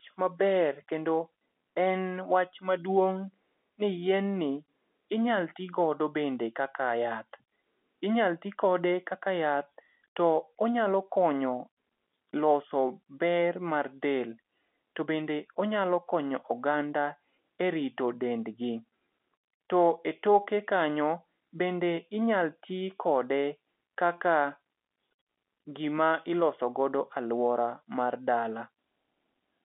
maber kendo en wach maduong' ni yien ni inyal tigodo bende kaka yath. Inyal tikode kaka yath. To onyalo konyo loso ber mar del. To bende onyalo konyo oganda e rito dendgi. To e toke kanyo, bende inyal ti kode kaka gima iloso godo aluora mar dala.